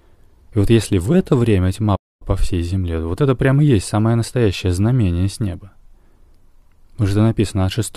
И вот если в это время тьма по всей земле, вот это прямо и есть самое настоящее знамение с неба. Потому что написано, от шестого